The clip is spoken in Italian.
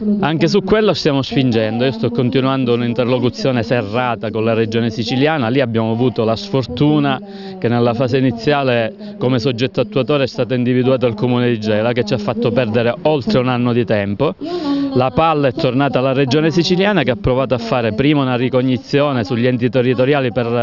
Anche su quello stiamo spingendo, io sto continuando un'interlocuzione serrata con la regione siciliana, lì abbiamo avuto la sfortuna che nella fase iniziale come soggetto attuatore è stato individuato il comune di Gela che ci ha fatto perdere oltre un anno di tempo. La palla è tornata alla regione siciliana che ha provato a fare prima una ricognizione sugli enti territoriali per